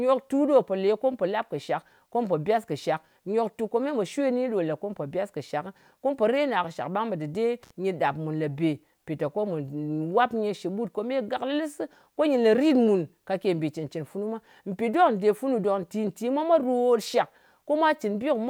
Nyòktu ɗo po lē ko mu pò lap kɨ shàk, ko mu pò byas kɨ shàk. Nyoktu kome ye mu pò shwe kɨni ɗo pò le kɨnɨ ko mu pò byas kɨ shàk, ko mu pò rena kɨ shak, ɓang ɓe dɨde ny ɗàp mùn lēbe, ko mù wap nyɨ shɨ ɓut komeye gàklɨlɨsɨ, ko nyɨ lērit mùn kake mbì cɨn-cɨn funu mwa. Mpì ɗok ndè funu dòk ntì-nti mwa ròt shak. Ko mwa cɨn bi kɨ mwa